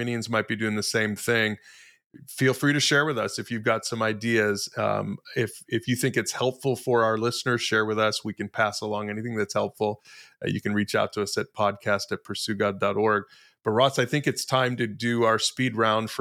Arminians might be doing the same thing feel free to share with us if you've got some ideas. Um, if if you think it's helpful for our listeners, share with us. We can pass along anything that's helpful. Uh, you can reach out to us at podcast at pursuegod.org. But Ross, I think it's time to do our speed round for